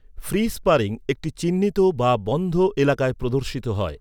Free sparring একটি চিহ্নিত বা বন্ধ এলাকায় প্রদর্শিত হয়।